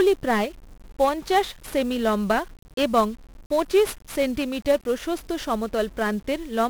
প্রায় পঞ্চাশ সেমি লম্বা এবং পঁচিশ সেন্টিমইটার প্রশস্ত সমতল প্রান্তের